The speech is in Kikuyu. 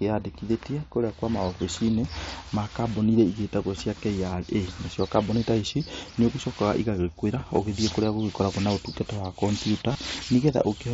akĩyandĩkithĩtie kũrĩa kwa maobici-inĩ ma kambũni iria igĩtagwo cia KRA, nacio kambũni ta ici nĩ ũgĩcokaga ĩgagĩkwĩra ũgĩthiĩ kũrĩa gũgĩkoragwo na ũtungata wa kompyuta nĩgetha ũkĩhote